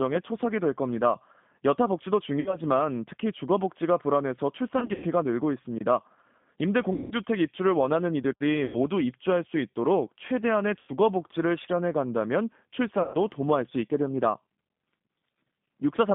초석이 될 겁니다. 여타 복지도 중요하지만 특히 주거 복지가 불안해서 출산 기피가 늘고 있습니다. 임대 공공주택 입주를 원하는 이들이 모두 입주할 수 있도록 최대한의 주거 복지를 실현해 간다면 출산도 도모할 수 있게 됩니다.